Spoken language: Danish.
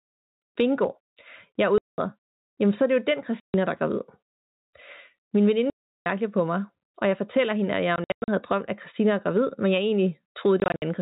Bingo! Jeg udbryder jamen så er det jo den Christina, der er gravid. Min veninde mærkeligt på mig, og jeg fortæller hende, at jeg om natten havde drømt, at Christina er gravid, men jeg egentlig troede, det var en anden